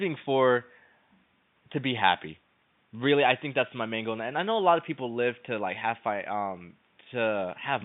for to be happy. Really, I think that's my main goal. And I know a lot of people live to like have fight um to have